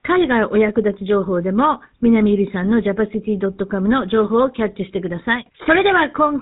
海外お役立ち情報でも、南ゆりさんの japercity.com の情報をキャッチしてください。それでは今